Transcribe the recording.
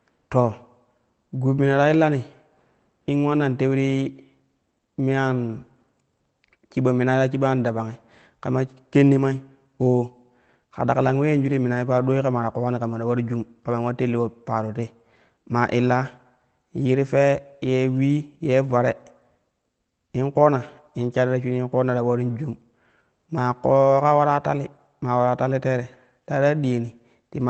To gub mina ta illani in ulanna tiwi ti me an shiba mima ta shiba an dabangi kama kenimai oo ka daklan ule yanʒu ti minai pa duvei kama ta ko ulani kama ta ular jum kaman ula tellu po paro te maa illa yinu fee ye ulli ye vare in koona in shari ta shinii in koonu ta ularin jum maa kooka ulara tali maa ulara tali teere tara diyani ti